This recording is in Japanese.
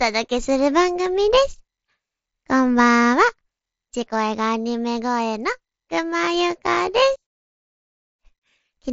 届けする番組です。こんばんは。自己映画アニメ声のくまゆかです。昨